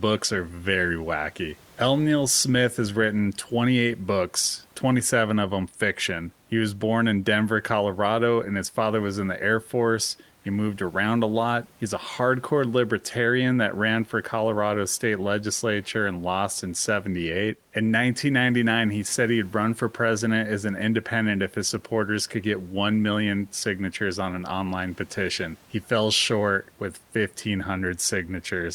books are very wacky. L. Neil Smith has written 28 books, 27 of them fiction. He was born in Denver, Colorado, and his father was in the Air Force. He moved around a lot. He's a hardcore libertarian that ran for Colorado state legislature and lost in 78. In 1999, he said he'd run for president as an independent if his supporters could get 1 million signatures on an online petition. He fell short with 1,500 signatures.